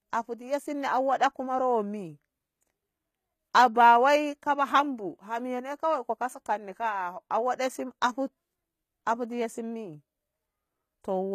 afute ye sinnne au waɗakku moro mi aba wai kaba hambu hamin nai ka ko ka so kanni ka'a a waɗesun afud afuɗɗi ya sinni to